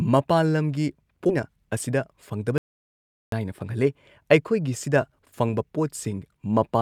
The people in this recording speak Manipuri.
ꯃꯄꯥꯜ ꯂꯝꯒꯤ ꯄꯣꯠ ꯑꯩꯈꯣꯏꯅ ꯑꯁꯤꯗ ꯐꯪꯗꯕꯁꯤꯡ ꯂꯥꯏꯅ ꯐꯪꯍꯜꯂꯤ ꯑꯩꯈꯣꯏꯒꯤꯁꯤꯗ ꯐꯪꯕ ꯄꯣꯠꯁꯤꯡ ꯃꯄꯥꯟ